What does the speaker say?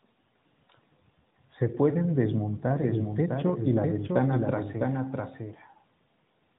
Se pueden desmontar el techo y la ventana trasera.